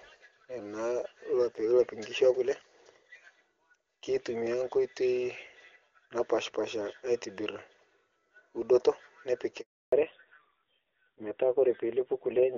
naa loipie nkishuu e kulee ketumia nkotei napashpasha aitibiir udotoo nipiik enkare metaa kore pee elepuu kulee